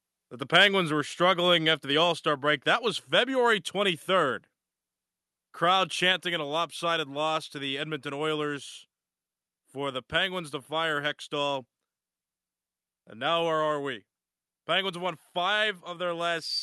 That the Penguins were struggling after the All Star break? That was February 23rd. Crowd chanting in a lopsided loss to the Edmonton Oilers for the Penguins to fire Hextall. And now where are we? Penguins have won five of their last